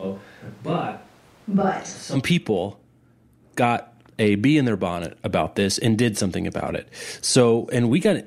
but but some people got a bee in their bonnet about this and did something about it. So and we got